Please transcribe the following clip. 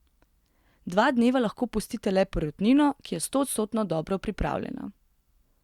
Dva dneva lahko pustite le perutnino, ki je stoodstotno dobro pripravljena.